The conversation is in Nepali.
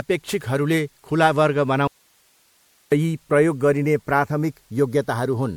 सापेक्षिकहरूले खुला वर्ग बनाउँछन् यी प्रयोग गरिने प्राथमिक योग्यताहरू हुन्।